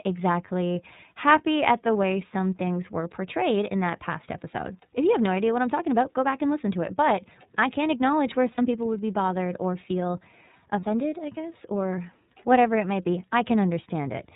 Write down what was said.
exactly happy at the way some things were portrayed in that past episode. If you have no idea what I'm talking about, go back and listen to it. But I can acknowledge where some people would be bothered or feel offended, I guess, or whatever it may be, I can understand it.